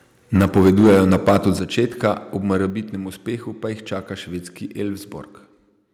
Napovedujejo napad od začetka, ob morebitnem uspehu pa jih čaka švedski Elfsborg.